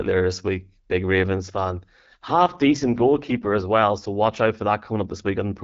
later this week. Big Ravens fan, half decent goalkeeper as well. So watch out for that coming up this week on the Pro